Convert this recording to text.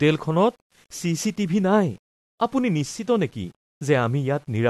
হোটেলখনত চিচিটিভি নাই, আপুনি নিশ্চিত নেকি যে আমি ইয়াত